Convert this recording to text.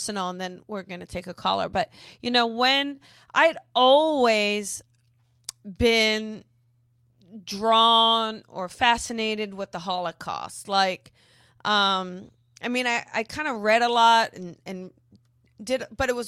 personal and then we're gonna take a caller. But you know, when I'd always been drawn or fascinated with the Holocaust. Like, um, I mean, I, I kind of read a lot and, and did but it was